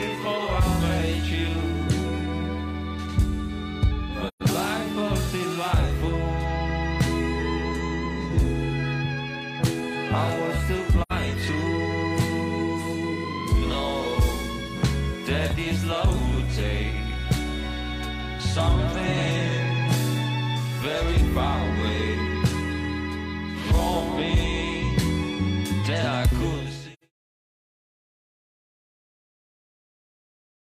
I was still blind to know that this love would take something very far away from me that I couldn't see.